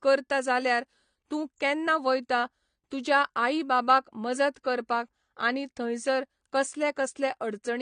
करता जाल्यार तूं केन्ना वयता तुज्या आई बाबाक मजत करपाक आनी थंयसर कसले कसले अडचणी